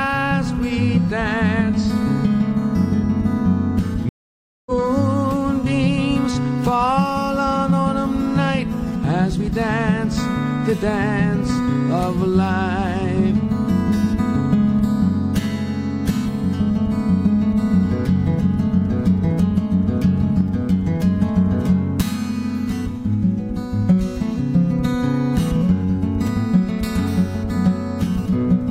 as we dance. we dance the dance of life.